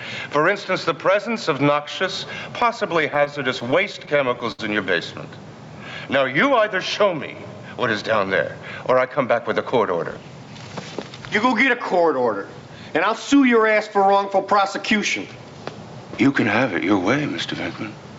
For instance, the presence of noxious, possibly hazardous waste chemicals in your basement. Now, you either show me what is down there, or I come back with a court order. You go get a court order, and I'll sue your ass for wrongful prosecution. You can have it your way, Mr. Venkman.